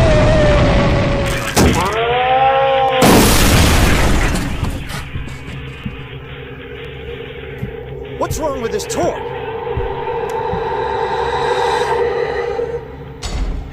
What's wrong with this tour?